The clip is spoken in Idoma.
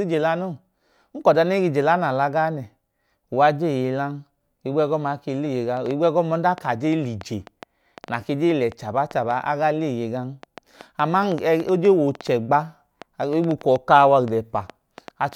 ije lanon. Nkọda nege jela na la gaa ne, uwa jeeye lan ohigbegọma ake leeya gan. Ohugbegọma ọnda ka jen lije nakejei le chaba chaba, a leeye gan aman ogee woo chẹgba achohile